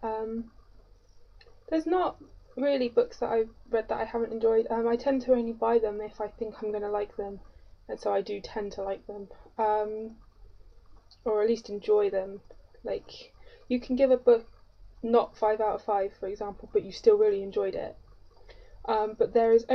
um, there's not really books that I've read that I haven't enjoyed. Um, I tend to only buy them if I think I'm going to like them, and so I do tend to like them, um, or at least enjoy them. Like, you can give a book not 5 out of 5, for example, but you still really enjoyed it. Um, but there is